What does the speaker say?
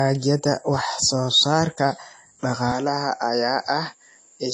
Dalagyada wax-soo-saarka dhaqaalaha ayaa ah